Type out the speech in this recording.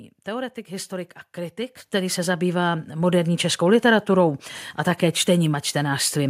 teoretik, historik a kritik, který se zabývá moderní českou literaturou a také čtením a čtenářstvím.